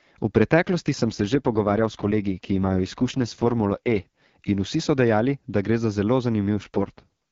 V preteklosti sem se že pogovarjal s kolegi, ki imajo izkušnje s formulo E, in vsi so dejali, da gre za zelo zanimiv šport.